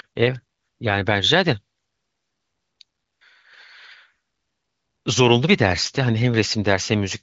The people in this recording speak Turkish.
ev. Yani ben rica ederim. Zorunlu bir dersti. Hani hem resim dersi hem müzik